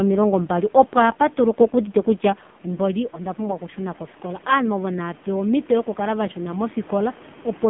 omilongo mbali opo apatuluka okuudite kutya mboli ondapumbwa okushuna kofikola aanhu ovo naapewa omito yokukala vashuna mofikola opo